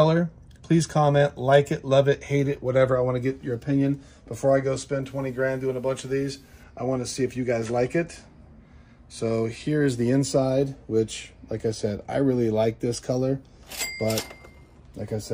color. Please comment, like it, love it, hate it, whatever. I want to get your opinion. Before I go spend 20 grand doing a bunch of these, I want to see if you guys like it. So here is the inside, which, like I said, I really like this color, but like I said,